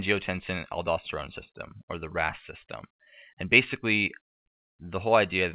renin-angiotensin-aldosterone system, or the RAAS system. And basically, the whole idea